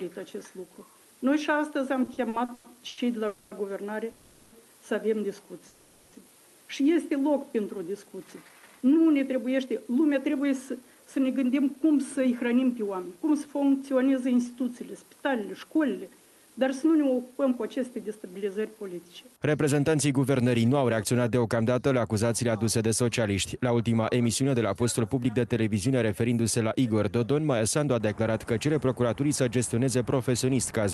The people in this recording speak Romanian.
dorit acest lucru. Noi și astăzi am chemat cei de la guvernare să avem discuții. Și este loc pentru discuții nu ne trebuiește, lumea trebuie să, să ne gândim cum să îi hrănim pe oameni, cum să funcționeze instituțiile, spitalele, școlile, dar să nu ne ocupăm cu aceste destabilizări politice. Reprezentanții guvernării nu au reacționat deocamdată la acuzațiile aduse de socialiști. La ultima emisiune de la postul public de televiziune referindu-se la Igor Dodon, Maia Sandu a declarat că cere procuraturii să gestioneze profesionist cazul